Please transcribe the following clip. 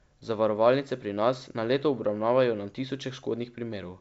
Zavarovalnice pri nas na leto obravnavajo na tisoče škodnih primerov.